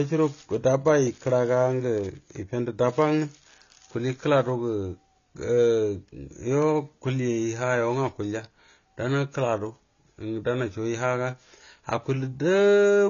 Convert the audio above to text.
ndashodo dahba kəraga ngu ifendu dabba nga kuli kəlodu gu yo kuti chi hayo akulya dana kəladu danacho ai haga a kullu daabu